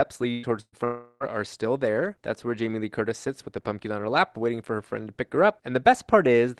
steps leading towards the front are still there. That's where Jamie Lee Curtis sits with the pumpkin on her lap, waiting for her friend to pick her up. And the best part is, the